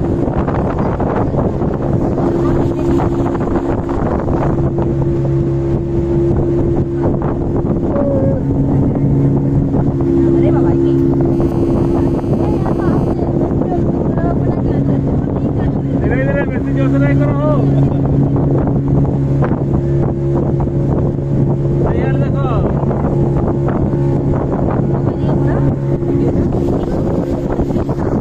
哥，再来一个。再来一个。哥，你呢？你呢？